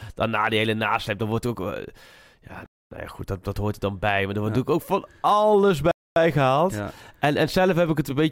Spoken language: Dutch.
dan na die hele nasleep, dan wordt er eh, ja, nou ja, goed, dat, dat hoort er dan bij. Maar er wordt natuurlijk ook van alles bij gehaald. En, en zelf heb ik het een beetje